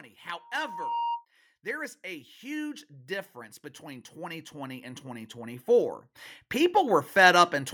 However, there is a huge difference between 2020 and 2024. People were fed up in